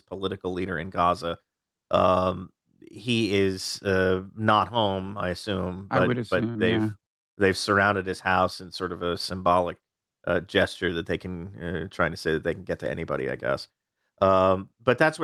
political leader in Gaza um, he is uh, not home, I assume. But, I would assume, but they've yeah. they've surrounded his house in sort of a symbolic uh, gesture that they can uh, trying to say that they can get to anybody, I guess. Um, but that's